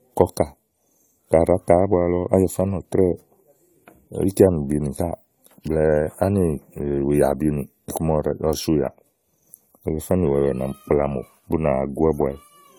kɔ kàkaɖi à ɖàá ka ábua lɔ Ájafá nɔ̀trɛ́ɛ̀ íkeanì bìinì káà blɛ̀ɛ ánùyà bùnì ígbɔ ɔwɔ gagla si ùyá tè Ájafá nì wɛwɛ na kpla mò wanìà búná yu ábuaɔwɛ